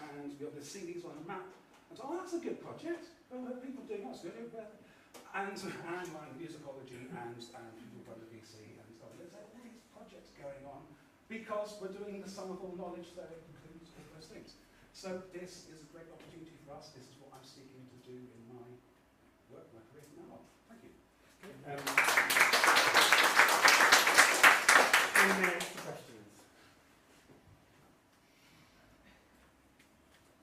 and we'll be able to see these on a map, I thought, oh, that's a good project. Oh, well, there are people doing that's good. And, and my musicology and, and people from the BC and stuff. There's all these projects going on because we're doing the sum of all knowledge that includes all those things. So this is a great opportunity for us. This is what I'm seeking to do in my work, my career now. Thank you. Um, any questions?